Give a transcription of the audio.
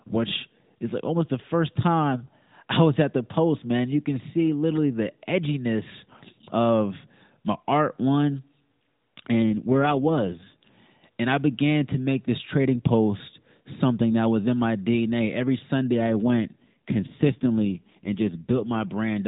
which is like almost the first time I was at the post. Man, you can see literally the edginess of my art one and where I was, and I began to make this trading post something that was in my DNA. Every Sunday I went consistently and just built my brand